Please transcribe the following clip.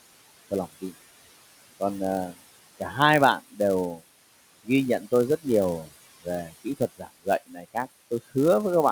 cho lòng tin còn uh, cả hai bạn đều ghi nhận tôi rất nhiều về kỹ thuật giảng dạy này khác tôi hứa với các bạn